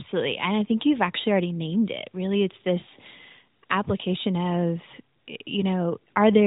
absolutely. And I think you've actually already named it. Really, it's this application of, you know, are